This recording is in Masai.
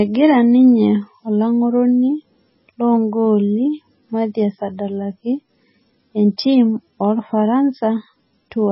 Egira ninye olang'oroni loo gooli Mathias adalaki entim orfaransa Tours